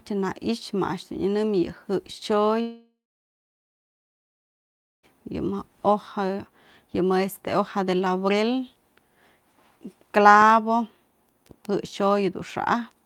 ajtyë në i'ixë ma a'ax dun nyënëmyë jë'ëxë chyoy, yë mëjk, yë mejk hoja de laurel, clavo jë'ëxë chyoy dun xa'ajpë